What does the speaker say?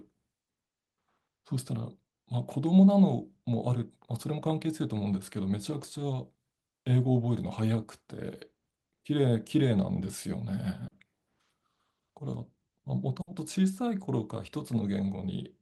そうしたら、まあ、子供なのもある、まあ、それも関係すると思うんですけど、めちゃくちゃ英語を覚えるの早くて、綺麗、綺麗なんですよね。これは、まあ、もともと小さい頃から一つの言語に